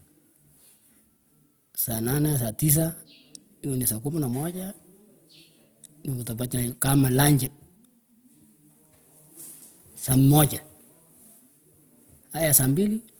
saa naneh saa tisa iwe ni saa kumi na moja hii utapachay kamah lunchih saa moja ayah saa mbili